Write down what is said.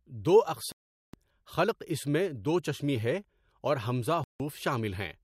دو اقصیِٰ خلق اس میں ھ اور ء حروف شامل ہیں.